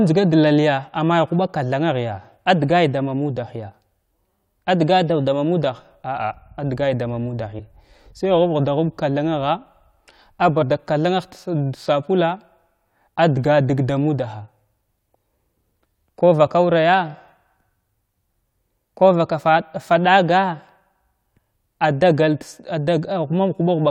njzga da laləya amay guɓa kathan-naghya adgay da ma mudahya adgay dav da ma mudaha’a adagay dama mudahi say ghuɓ da ghuɓ kathana la, abada kathanah da sopola adgay did damudaha ka vaka awraya, ko vaka fadaga adagal das maghuɓa huɓa